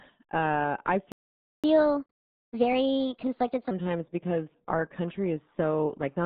Uh I feel very conflicted sometimes because our country is so like not